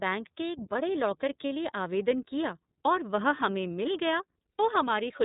bank में एक बड़े लॉकर के लिए आवेदन किया और वह हमें मिला गया तो हमारी